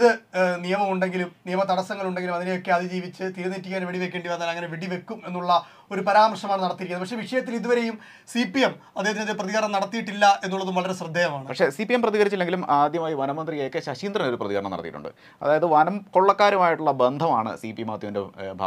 നിയമം ഉണ്ടെങ്കിലും നിയമ തടസ്സങ്ങൾ ഉണ്ടെങ്കിലും അതിനെയൊക്കെ അതിജീവിച്ച് തിരുനെറ്റിക്കാൻ വെടിവെക്കേണ്ടി വന്നാൽ അങ്ങനെ വെടിവെക്കും എന്നുള്ള ഒരു പരാമർശമാണ് നടത്തിയിരിക്കുന്നത് പക്ഷേ വിഷയത്തിൽ ഇതുവരെയും സി പി എം അദ്ദേഹത്തിനെതിരെ പ്രതികരണം നടത്തിയിട്ടില്ല എന്നുള്ളതും വളരെ ശ്രദ്ധേയമാണ് പക്ഷേ സി പി എം പ്രതികരിച്ചില്ലെങ്കിലും ആദ്യമായി വനമന്ത്രി എ കെ ശശീന്ദ്രൻ ഒരു പ്രതികരണം നടത്തിയിട്ടുണ്ട് അതായത് വനം കൊള്ളക്കാരുമായിട്ടുള്ള ബന്ധമാണ് സി പി മാത്യുവിൻ്റെ